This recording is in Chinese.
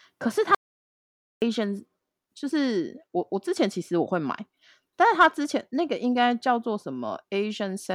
可是它Asian 就是我我之前其实我会买，但是它之前那个应该叫做什么 Asian